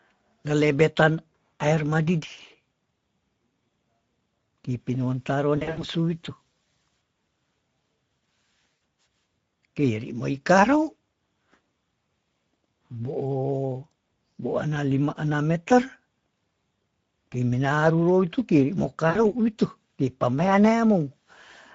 nelebetan aermadidi kei pinon taro ne musuh itu, kei rimoikarou mboo- mbo ana lima anam meter kei mina rurou itu keiri mokarou wuitu pi pemea neamou.